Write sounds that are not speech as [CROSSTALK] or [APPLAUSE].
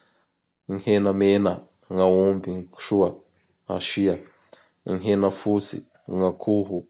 [NOISE] ny hena mena (gny Aomby, gny Kisoa asia, gny hena fotsy [NOISE] gny akoho,